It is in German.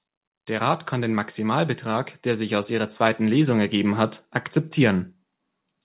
Der Rat kann den Maximalbetrag, der sich aus Ihrer zweiten Lesung ergeben hat, akzeptieren.